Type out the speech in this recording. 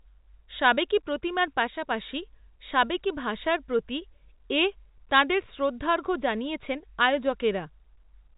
সাবেকি প্রতিমার পাশাপাশি সাবেকি ভাষার প্রতি, এ, তাঁদের শ্রদ্ধার্ঘ জানিয়েছেন, আয়োজকেরা